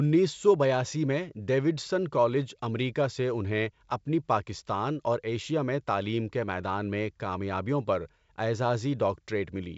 انیس سو بیاسی میں ڈیوڈسن کالج امریکہ سے انہیں اپنی پاکستان اور ایشیا میں تعلیم کے میدان میں کامیابیوں پر اعزازی ڈاکٹریٹ ملی۔